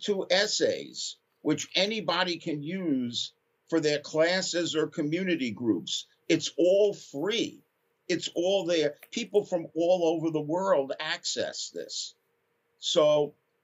essays, which anybody can use for their classes or community groups. It's all free. It's all there. People from all over the world access this. So